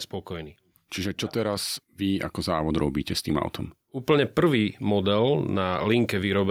spokojný. Čiže čo teraz vy ako závod robíte s tým autom? Úplne prvý model na linke vyrobený